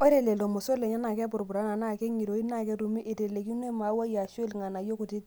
Ore lelo mosorr lenye naa kepurupurana naa keing'iroiin naa ketumi eitelekino emaauwai ashuu irng'anayio kutitik.